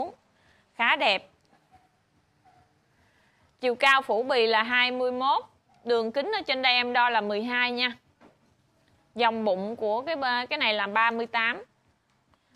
uống khá đẹp chiều cao phủ bì là 21 đường kính ở trên đây em đo là 12 nha dòng bụng của cái cái này là 38